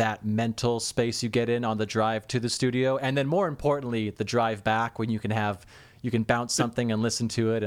that mental space you get in on the drive to the studio and then more importantly the drive back when you can have you can bounce something and listen to it